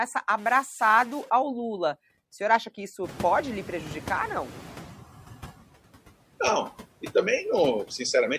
começa abraçado ao Lula. O senhor acha que isso pode lhe prejudicar, não? Não. E também, não, sinceramente,